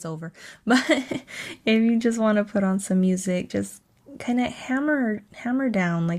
over. But if you just want to put on some music, just kind of hammer hammer down like